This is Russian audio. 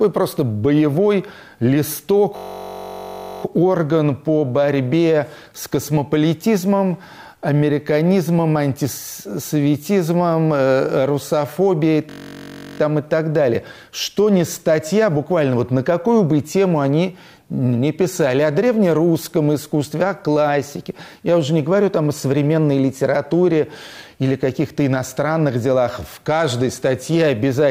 просто боевой листок, орган по борьбе с космополитизмом, американизмом, антисоветизмом, э, русофобией там и так далее. Что ни статья, буквально вот на какую бы тему они не писали. О древнерусском искусстве, о классике. Я уже не говорю там о современной литературе или каких-то иностранных делах. В каждой статье обязательно